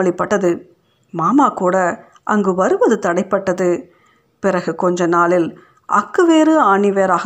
மாமா கூட அங்கு வருவது தடைப்பட்டது பிறகு கொஞ்ச நாளில் அக்குவேறு ஆணி வேறாக